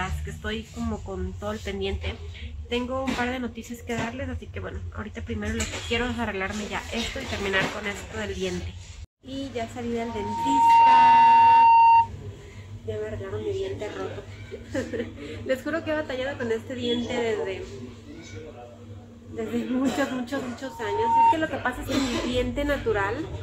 las que estoy como con todo el pendiente. Tengo un par de noticias que darles, así que bueno, ahorita primero lo que quiero es arreglarme ya esto y terminar con esto del diente. Y ya salí del dentista. Ya me arreglaron mi diente roto. Les juro que he batallado con este diente desde desde muchos, muchos, muchos años. Y es que lo que pasa es que mi diente natural